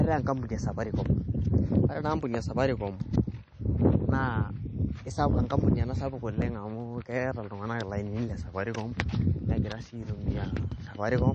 eetae enkampuni ee safaricom ore enaampuni ee safaricom naa keisapuk enkampuni ena sapuk oleng' amu keeta iltung'anak ilainini le safaricom negira sii aitumia safaricom